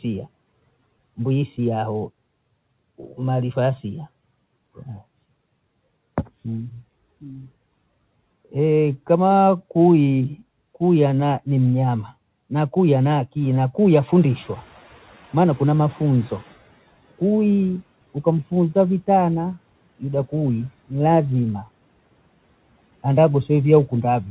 mbwisi hao marifasi, kama kuya naye ni mnyama, na kuya ana akili, na, kuya afundishwa maana kuna mafunzo, kuyi ukamfunza vitana yidakui lazima anda agosowe vya ukundavyo,